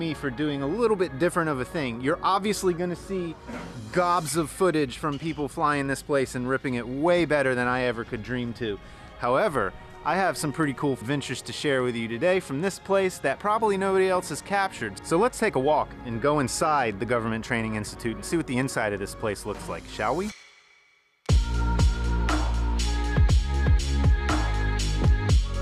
me for doing a little bit different of a thing. You're obviously gonna see gobs of footage from people flying this place and ripping it way better than I ever could dream to. However, I have some pretty cool ventures to share with you today from this place that probably nobody else has captured. So let's take a walk and go inside the Government Training Institute and see what the inside of this place looks like, shall we?